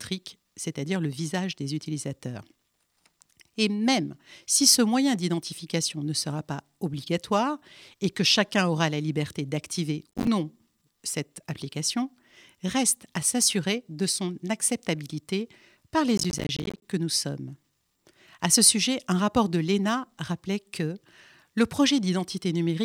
c'est-à-dire le visage des utilisateurs. Et même si ce moyen d'identification ne sera pas obligatoire et que chacun aura la liberté d'activer ou non cette application, reste à s'assurer de son acceptabilité par les usagers que nous sommes. À ce sujet, un rapport de l'ENA rappelait que le projet d'identité numérique